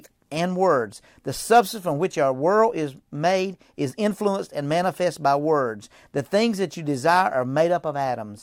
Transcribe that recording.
and words. The substance from which our world is made is influenced and manifest by words. The things that you desire are made up of atoms.